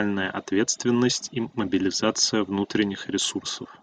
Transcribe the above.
ответственность и мобилизация внутренних ресурсов.